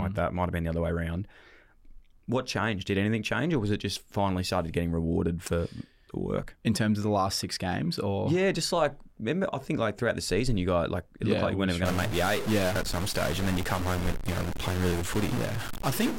mm. like that. Might have been the other way around. What changed? Did anything change, or was it just finally started getting rewarded for the work in terms of the last six games? Or yeah, just like remember, I think like throughout the season, you got like it looked yeah, like you weren't even going to make the eight. Yeah. at some stage, and then you come home with you know playing really good footy. Yeah, I think